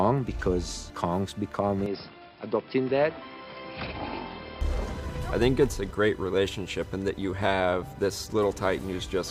Kong because Kong's become his adopting dad. I think it's a great relationship in that you have this little Titan who's just